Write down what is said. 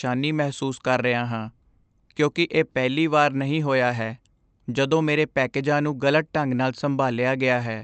ਮਹਿਸੂਸ ਕਰ ਰਿਹਾ ਹਾਂ, ਕਿਉਂਕਿ ਇਹ ਪਹਿਲੀ ਵਾਰ ਨਹੀਂ ਹੋਇਆ ਹੈ ਜਦੋਂ ਮੇਰੇ ਪੈਕੇਜਾਂ ਨੂੰ ਗ਼ਲਤ ਢੰਗ ਨਾਲ ਸੰਭਾਲਿਆ ਗਿਆ ਹੈ।